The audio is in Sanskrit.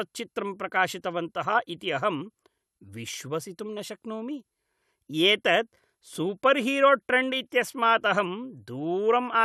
प्रकाशितवन्तः इति अहं विश्वसितुं न शक्नोमि। एतत् सूपर्हीरोट्रेण्ड् इत्यस्मात् अहं दूरम्